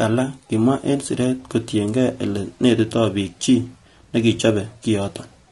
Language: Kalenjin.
alak kimwa en siret kotienge ele netito bik chi nekichobe kioton.